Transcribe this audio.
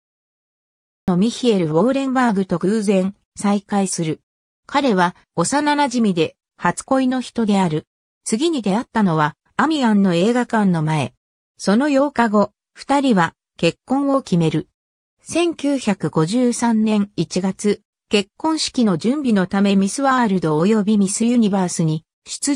のミヒエル・ウォーレンバーグと偶然再会する。彼は幼馴染で初恋の人である。次に出会ったのはアミアンの映画館の前。その8日後、二人は結婚を決める。1953年1月、結婚式の準備のためミスワールド及びミスユニバースに出